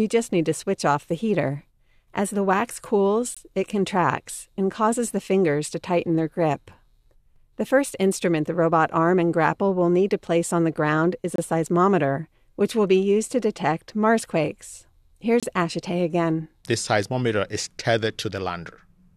you just need to switch off the heater. As the wax cools, it contracts and causes the fingers to tighten their grip. The first instrument the robot arm and grapple will need to place on the ground is a seismometer, which will be used to detect Mars quakes. Here's Ashitey again. This seismometer is tethered to the lander.